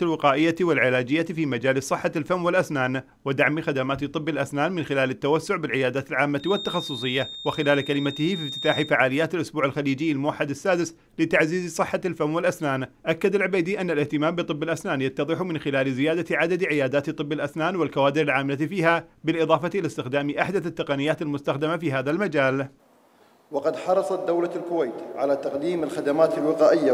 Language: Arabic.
الوقائية والعلاجية في مجال صحة الفم والأسنان ودعم خدمات طب الأسنان من خلال التوسع بالعيادات العامة والتخصصية وخلال كلمته في افتتاح فعاليات الأسبوع الخليجي الموحد السادس لتعزيز صحة الفم والأسنان أكد العبيدي أن الاهتمام بطب الأسنان يتضح من خلال زيادة عدد عيادات طب الأسنان والكوادر العاملة فيها بالإضافة إلى استخدام أحدث التقنيات المستخدمة في هذا المجال وقد حرصت دولة الكويت على تقديم الخدمات الوقائية